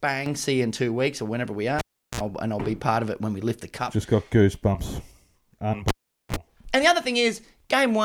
bang, see you in two weeks or whenever we are, I'll and I'll be part of it when we lift the cup. Just got goosebumps. Mm. Unbelievable. And the other thing is, game